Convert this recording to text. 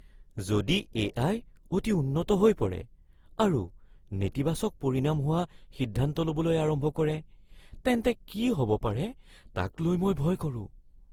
যদি এ.আই. অতি উন্নত হৈ পৰে আৰু নেতিবাচক পৰিণাম হোৱা সিদ্ধান্ত ল'বলৈ আৰম্ভ কৰে তেন্তে কি হ'ব পাৰে তাক লৈ মই ভয় কৰোঁ।